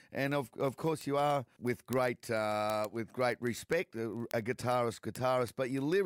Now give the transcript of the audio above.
and of of course you are with great uh, with great respect a, a, guitarist guitarist. But your